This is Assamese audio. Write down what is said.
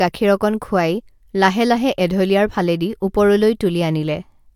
গাখীৰ অকণ খুৱাই লাহে লাহে এঢলীয়াৰ ফালেদি ওপৰলৈ তুলি আনিলে